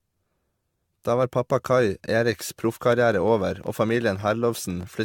Da var pappa Kai Eriks proffkarriere over, og familien Herlovsen